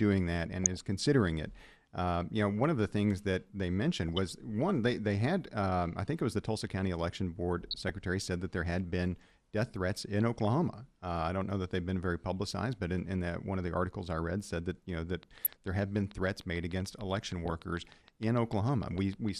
doing that, and is considering it. Uh, you know, one of the things that they mentioned was one they they had um, I think it was the Tulsa County Election Board secretary said that there had been death threats in Oklahoma. Uh, I don't know that they've been very publicized, but in, in that one of the articles I read said that you know that there have been threats made against election workers in Oklahoma. We, we